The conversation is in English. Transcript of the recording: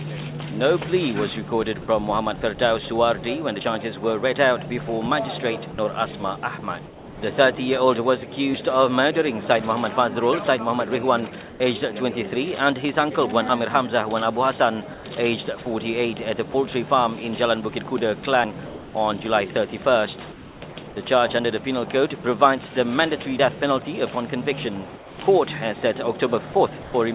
No plea was recorded from Muhammad Ferdaus Suwardi when the charges were read out before magistrate Nor Asma Ahmad. The 30-year-old was accused of murdering Syed Muhammad Fazrul, Syed Muhammad Rehuan, aged 23, and his uncle, Wan Amir Hamzah, Wan Abu Hassan, aged 48, at a poultry farm in Jalan Bukit Kuda, Klang, on July 31st. The charge under the Penal Code provides the mandatory death penalty upon conviction. Court has set October 4th for